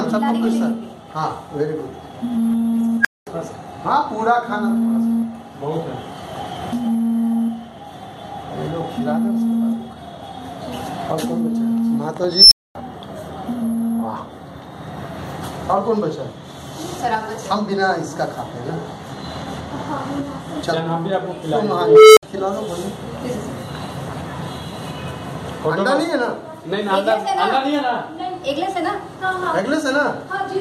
हम सब कुछ सर हाँ वेरी गुड हम्म। हाँ पूरा खाना बहुत है और कौन बचा माता वाह और कौन बचा सर आप बचा हम बिना इसका खाते हैं ना चल हाँ, हम भी आपको खिला खिला दो बोलिए अंडा नहीं है ना नहीं ना अंडा नहीं है ना नहीं एगलेस है ना हां हां एगलेस है ना हां जी